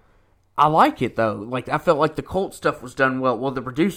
I like it though. Like I felt like the cult stuff was done well. Well, the producer's